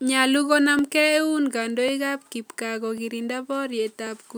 Nyalu konamke eun kandoik ap kipkaa kokitinda poryet ap